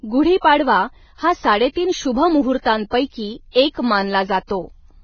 गुढीपाडवा हा साडेतीन शुभमुहूर्तांपैकी एक मानला जातो.